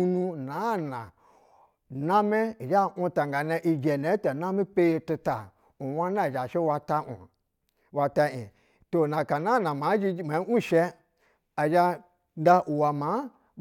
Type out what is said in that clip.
hwunu naa na namɛ zhɛ wutangana ijɛnɛ tɛ namɛ peye tita ugwana zhashɛ wata uy to naka naana ma zhiji mɛ wushɛ a zhɛ nda uwɛ ma